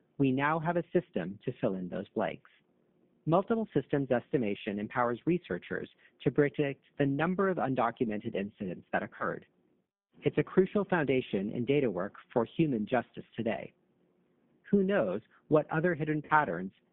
we now have a system to fill in those blanks. Multiple systems estimation empowers researchers to predict the number of undocumented incidents that occurred. It's a crucial foundation in data work for human justice today. Who knows what other hidden patterns